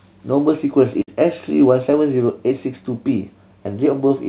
number sequence is S three one seven zero eight six two P and date of birth